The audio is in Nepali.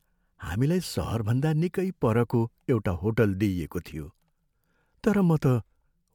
हामीलाई सहरभन्दा निकै परको एउटा होटल दिइएको थियो तर म त